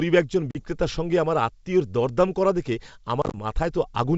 গরীব একজন বিক্রেতার সঙ্গে আমার আত্মীয়ের দরদাম করা দেখে আমার মাথায় তো আগুন